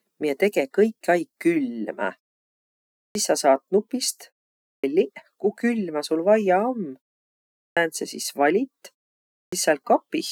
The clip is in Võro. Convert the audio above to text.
miä tege kõikaig külmä. sis sa saat nupist valliq, ku külmä sul vajja om. sääntse sis valit. sis sääl kapih